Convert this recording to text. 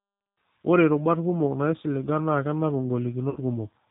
Ore rubat kumok naaisiliga na kenap ingolikinot kumok.